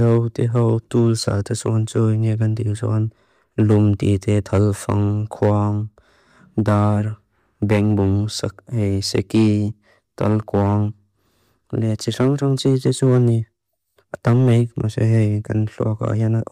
tiháw túl sá títsuáni tsuáni yá gan títsuáni lúm tíite talfáng kuaang. Dar beng bún sáki talkuaang. Le tsi sángsáng títsuáni, a támmék masá héi gan sláka áyá na